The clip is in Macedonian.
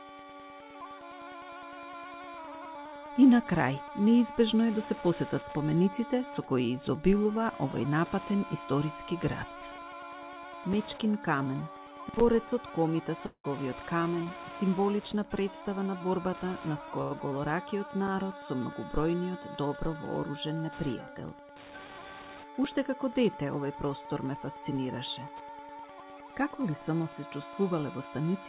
И на крај, неизбежно е да се посетат спомениците со кои изобилува овој напатен историски град. Мечкин камен, борецот комита со неговиот камен, символична представа на борбата на скоро голоракиот народ со многобројниот добро вооружен непријател. Уште како дете овој простор ме фасцинираше – Како ли само се чувствувале во станиците,